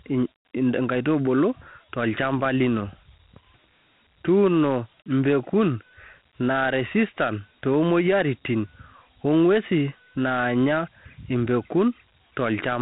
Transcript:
inkaitubulu tolchamba lino. Tuuno imbekun naara, resistance toomoyiaritin ongwesin naanya imbekun tolchamba